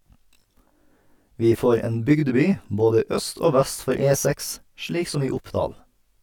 Vi får en bygdeby både øst og vest for E6, slik som i Oppdal.